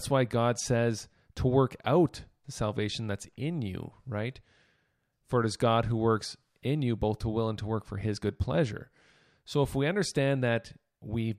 That's why God says to work out the salvation that's in you, right? For it is God who works in you both to will and to work for his good pleasure. So if we understand that we've